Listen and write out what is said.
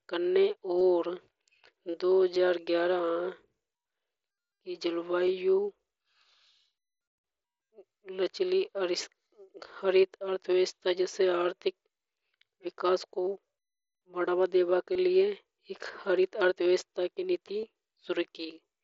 करने और दो हजार ग्यारह की जलवायु लचीली हरित अर्थव्यवस्था जैसे आर्थिक विकास को बढ़ावा देबा के लिए हरित अर्थव्यवस्था की नीति शुरू की